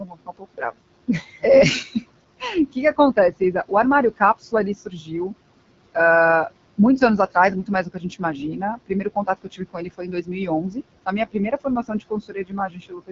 vão ficar um pouco bravas. é... O que, que, acontece, Isa? O armário cápsula ele surgiu uh, muitos anos atrás, muito mais do que a gente imagina. O primeiro contato que eu tive com ele foi em 2011, na minha primeira formação de consultoria de imagem estilo